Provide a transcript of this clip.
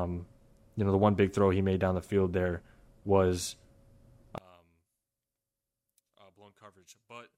Um, you know, the one big throw he made down the field there was um, uh, blown coverage. But